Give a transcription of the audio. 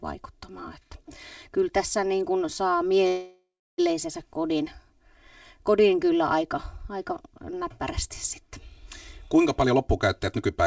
vaikuttamaan. Että kyllä tässä niin kun saa mieleisensä kodin, kodin kyllä aika, aika näppärästi sitten. Kuinka paljon loppukäyttäjät